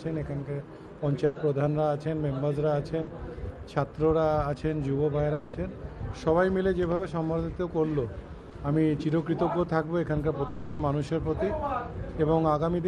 আছেন এখানকার পঞ্চায়েত প্রধানরা আছেন মেম্বার্সরা আছেন ছাত্ররা আছেন যুব ভাইয়েরা আছেন সবাই মিলে যেভাবে সম্বর্ধিত করলো আমি চিরকৃতজ্ঞ থাকবো এখানকার মানুষের প্রতি এবং আগামী